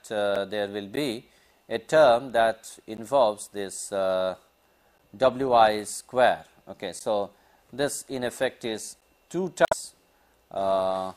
uh, there will be a term that involves this uh, wi square. Okay, so this in effect is two times. Uh,